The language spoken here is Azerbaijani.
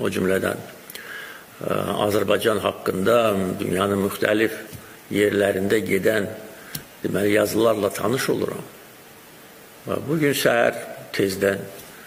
o cümlədən Azərbaycan haqqında dünyanın müxtəlif yerlərində gedən deməli yazılarla tanış oluram. Və bu gün səhər tezdən